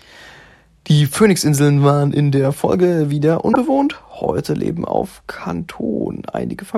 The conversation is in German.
Die Phoenixinseln waren in der Folge wieder unbewohnt, heute leben auf Kanton einige